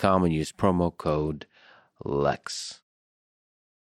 and use promo code LEX.